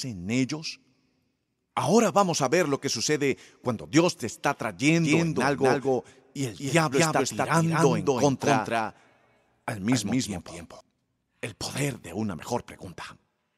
en ellos? Ahora vamos a ver lo que sucede cuando Dios te está trayendo en algo y el diablo está tirando en contra al mismo tiempo. El poder de una mejor pregunta.